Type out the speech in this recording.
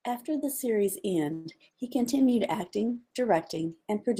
After the series' end, he continued acting, directing and